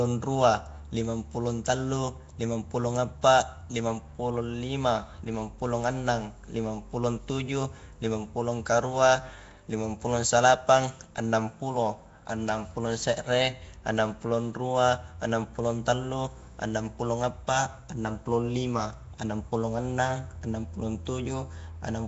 rua, limampulong tallu, limampulong appa, limampulong lima, limampulong annang, limampulong tuju, limampulong karua, limampulong salapang, annangpulo, annang pulong se're, annang pulong rua, annang pulong tallu, annang pulong appa, annang pulong lima, annang pulong annang, annang pulong tuju, annang